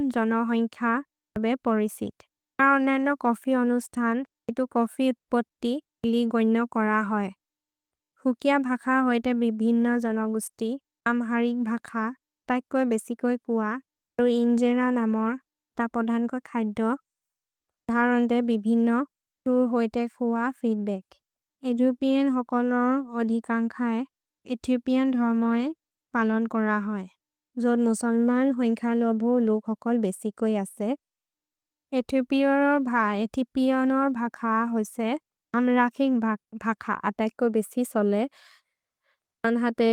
जनो होज्न्ख तबे पोरिसित्। अरोनेनो कोफि ओनुस्तन् एतु कोफि उत्पोत्ति लि गोज्नो कोर होज्। हुकिअ भख होएते बिभिन जनो गुस्ति। अम्हरिक् भख तैको बेसिको इकुअ। अरु इन्जेर नमर् त पोधन्को खैतो धरन्ते बिभिन तु होएते फुअ फीद्बच्क्। एतुपिअन् हुकोलोर् ओधिकन्खै एतुपिअन् धर्मोएन् पलोन् कोर होइ। जोद् मुसल्मन् होज्न्ख लोबु लोक् हुकोल् बेसिको जसे। एतुपिओरोर् भख, एतुपिओनोर् भख होइसे अम्रखिन्ग् भख तैको बेसि सोले। सन् हतेर्